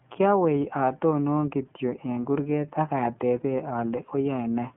Kiawei atonon kityo eng kurket ak atebee ale oyae ne.